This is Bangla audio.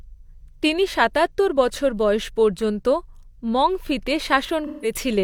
তিনি সাতাত্তর বছর বয়স পর্যন্ত মংফি তে শাসন করেছিলেন।